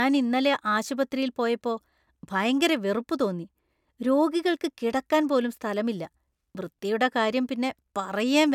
ഞാൻ ഇന്നലെ ആശുപത്രിയിൽ പോയിപ്പോ ഭയങ്കര വെറുപ്പു തോന്നി . രോഗികൾക്ക് കിടക്കാൻ പോലും സ്ഥലമില്ല, വൃത്തിയുടെ കാര്യം പിന്നെ പറയേം